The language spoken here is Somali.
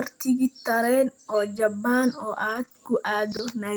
tigidh tareen oo jaban oo aad ku aado